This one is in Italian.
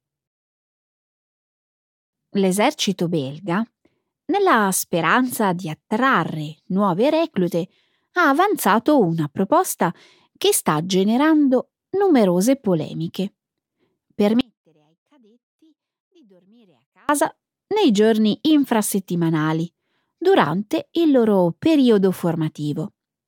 L'esercito belga, nella speranza di attrarre nuove reclute, ha avanzato una proposta che sta generando numerose polemiche. Permettere casa nei giorni infrasettimanali, durante il loro periodo formativo.